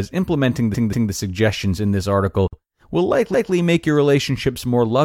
implementing the suggestions in this article will likely make your relationships more